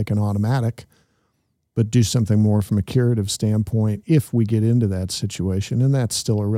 an automatic, but do something more from a curative standpoint if we get into that situation. And that's still a